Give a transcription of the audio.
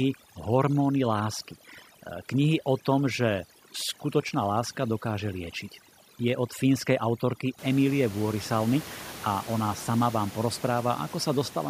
Hormóny lásky. E, knihy o tom, že skutočná láska dokáže liečiť. Je od fínskej autorky Emílie Vuorisalmy a ona sama vám porozpráva, ako sa dostala